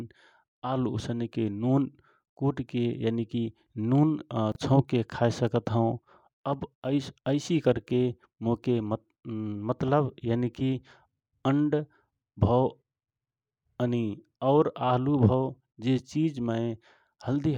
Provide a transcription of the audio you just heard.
आलूउसनके नुन कुटके यानी कि नुन छौकके खाए सकत हौ । अव ऐसिकरके मोके मतलब यानी की अंड भौ अनि और आलू भाव जे चिज मय हल्दि